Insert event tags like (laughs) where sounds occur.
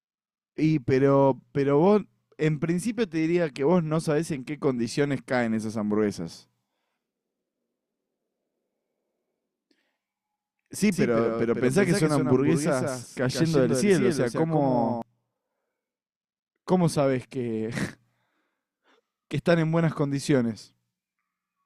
Y pero, pero vos, en principio te diría que vos no sabés en qué condiciones caen esas hamburguesas. Sí, pero, pero pensá que son hamburguesas cayendo del cielo, o sea, ¿cómo, cómo sabés que, (laughs) que están en buenas condiciones?